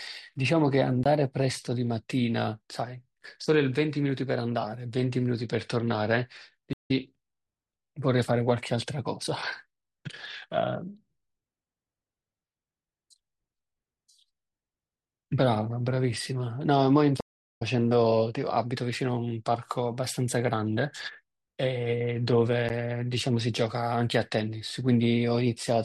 diciamo che andare presto di mattina, sai, solo il 20 minuti per andare, 20 minuti per tornare, dici vorrei fare qualche altra cosa. Eh, brava, bravissima. No, mo infatti facendo, tipo, abito vicino a un parco abbastanza grande e dove diciamo si gioca anche a tennis, quindi ho iniziato